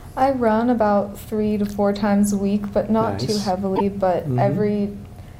I run about three to four times a week, but not nice. too heavily. But mm -hmm. every